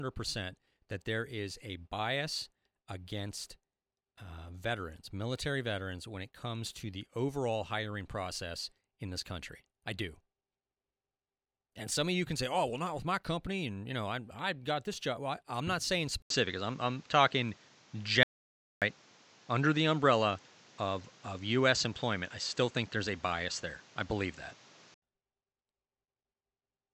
100% that there is a bias against uh, veterans, military veterans, when it comes to the overall hiring process in this country. I do. And some of you can say, "Oh, well, not with my company," and you know, I I got this job. Well, I, am not saying specific, because I'm I'm talking generally, right? Under the umbrella of of U.S. employment, I still think there's a bias there. I believe that,